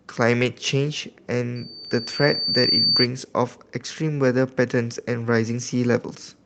climate change and the threat that it brings of extreme weather patterns and rising sea levels